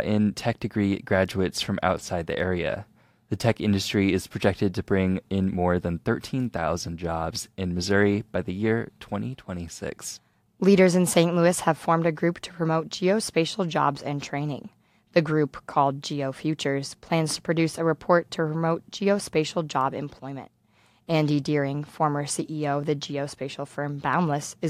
in tech degree graduates from outside the area. The tech industry is projected to bring in more than 13,000 jobs in Missouri by the year 2026. Leaders in St. Louis have formed a group to promote geospatial jobs and training. The group, called GeoFutures, plans to produce a report to promote geospatial job employment. Andy Dearing, former CEO of the geospatial firm Boundless,